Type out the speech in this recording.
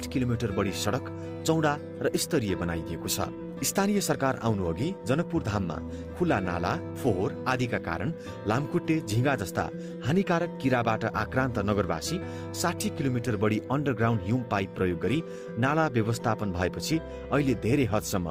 आठ किलोमिटर बढी सडक चौडा र स्तरीय बनाइएको छ स्थानीय सरकार आउनु आउनुअघि जनकपुर धाममा खुला नाला फोहोर आदिका कारण लामखुट्टे झिङ्गा जस्ता हानिकारक किराबाट आक्रान्त नगरवासी साठी किलोमिटर बढी अन्डरग्राउन्ड हिउँ पाइप प्रयोग गरी नाला व्यवस्थापन भएपछि अहिले धेरै हदसम्म